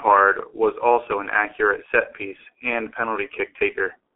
Lampard was also an accurate set-piece and penalty kick taker.